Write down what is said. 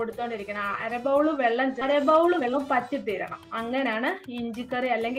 കൊടുത്തോണ്ടിരിക്കണം ആ അരബൗള് വെള്ളം അരബൗള് വെള്ളവും പറ്റിത്തീരണം അങ്ങനെയാണ് ഇഞ്ചിക്കറി അല്ലെങ്കിൽ